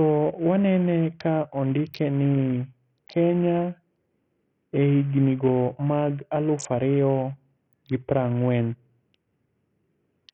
wanene ka ondike ni, Kenya ei hingni go mag aluf ariyo gi piero ang'wen.